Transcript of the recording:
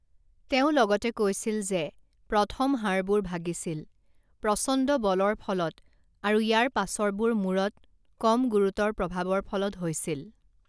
তেওঁ লগতে কৈছিল যে প্ৰথম হাড়বোৰ ভাগিছিল প্ৰচণ্ড বলৰ ফলত আৰু ইয়াৰ পাছৰবোৰ মূৰত কম গুৰুতৰ প্ৰভাৱৰ ফলত হৈছিল।